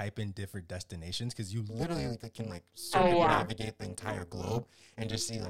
type in different destinations because you literally can like circumnavigate oh, yeah. navigate the entire globe and just see like